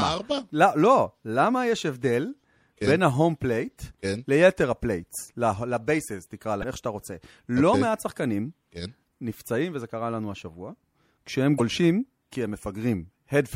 ארבע? לא, לא, למה יש הבדל כן. בין ההום פלייט כן. ליתר הפלייטס, לבייסס תקרא להם, איך שאתה רוצה. Okay. לא אוקיי. מעט שחקנים כן. נפצעים, וזה קרה לנו השבוע, כשהם גולשים, כי הם מפגרים, head